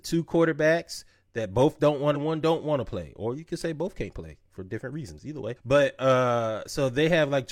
two quarterbacks that both don't want and one don't want to play or you could say both can't play for different reasons either way but uh so they have like